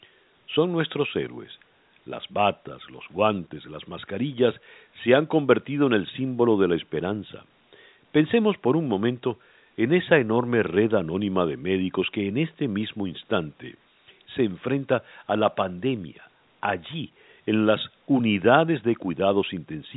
Son nuestros héroes. Las batas, los guantes, las mascarillas se han convertido en el símbolo de la esperanza. Pensemos por un momento en esa enorme red anónima de médicos que en este mismo instante se enfrenta a la pandemia, allí, en las unidades de cuidados intensivos,